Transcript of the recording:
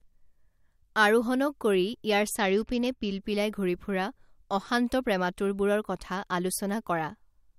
আৰোহণক কৰি ইয়াৰ চাৰিওপিনে পিলপিলাই ঘুৰি ফুৰা অশান্ত প্ৰেমাতুৰবোৰৰ কথা আলোচনা কৰা